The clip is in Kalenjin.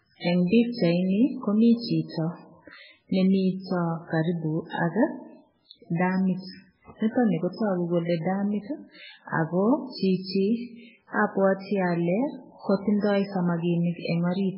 Eng pichaini komi chito ne mito karipuak damit. Nitok ni kotagu kole damat ii ago chichi abwoti ale kotindoi samaginik eng orit